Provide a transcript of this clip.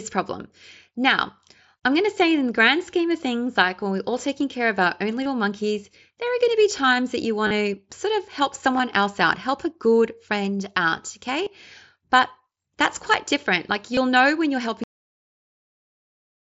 this problem. Now, I'm going to say in the grand scheme of things, like when we're all taking care of our own little monkeys, there are going to be times that you want to sort of help someone else out, help a good friend out, okay? But that's quite different. Like you'll know when you're helping